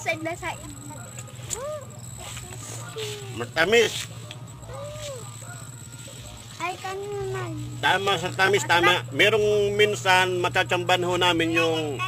side na side. Hmm. Matamis. Ay, kanina. Tama sa tamis, tama. Merong minsan matatsamban ho namin yung